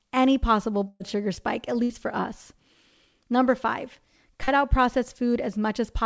any possible blood sugar spike, at least for us. Number five, cut out processed food as much as